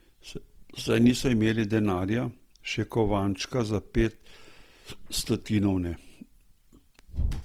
Saj niso imeli denarja, še kovančka za pet stotinov ne.